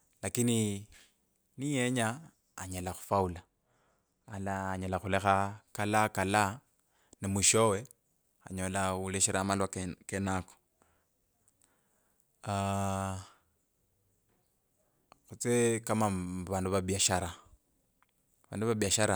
Lakini niyenya, anyola khufaulu alaaa anyala khulekha kalaa kalaa ne mwishowe anyola uleshire malwa kenako. Alaa kutye kama muvandu va biashara, vandu va biashara